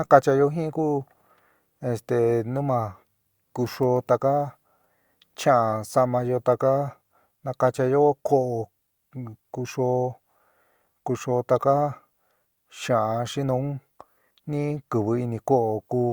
nakachayó jin ku este numa kushó taká cha'an sa'amayo taká nakachayó ko'o kushó kushó taká xa'an xi nu ni kɨvɨ ini ko'o ku